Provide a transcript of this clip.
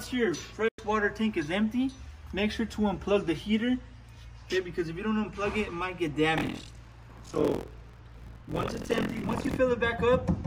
your freshwater tank is empty, make sure to unplug the heater, okay? Because if you don't unplug it, it might get damaged. So once it's empty, once you fill it back up,